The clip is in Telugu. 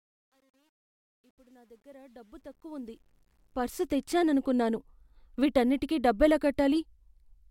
అరెరే! ఇప్పుడు నా దగ్గర డబ్బు తక్కువుంది, పర్సు తెచ్చాననుకున్నాను. వీటన్నింటికి డబ్బెలా కట్టాలి?